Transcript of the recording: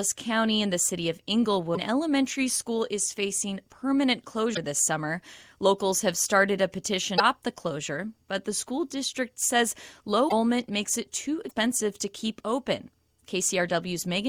County and the city of Inglewood, an elementary school is facing permanent closure this summer. Locals have started a petition stop the closure, but the school district says low enrollment makes it too expensive to keep open. KCRW's Megan